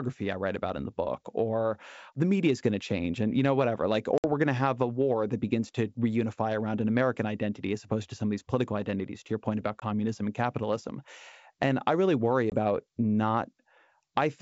geography I write about in the book or the media is going to change and you know whatever like or we're going to have a war that begins to reunify around an American identity as opposed to some of these political identities to your point about communism and capitalism and I really worry about not I